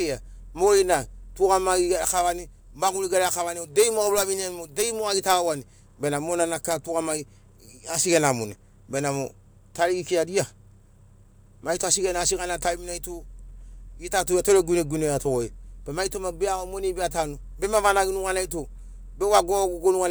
keia moḡerina tuḡamaḡi ḡerakavani maḡuri ḡerakavani dei moa uraviniani dei moa aḡitaḡauani benamo monana kika tuḡamaḡi asi ḡenamoni benamo tari ḡikirani ia mai tu asi ḡena asi ḡana taiminai tu ḡita tu etore guine guineratoḡoi be mai toma beiaḡo moanai beatanu bema vanaḡi nuḡanai tu begwa gogogo nuḡanai